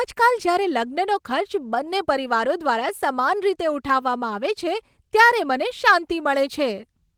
આજકાલ જ્યારે લગ્નનો ખર્ચ બંને પરિવારો દ્વારા સમાન રીતે ઉઠાવવામાં આવે છે, ત્યારે મને શાંતિ મળે છે.